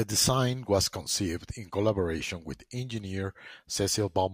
design was conceived in collaboration with engineer Cecil